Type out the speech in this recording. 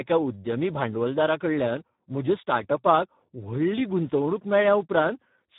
एका उद्यमी भांडवलदाराकडल्यान म्हज्या स्टार्टअपाक व्हडली गुंतवणूक मेळ्ळ्या उपरांत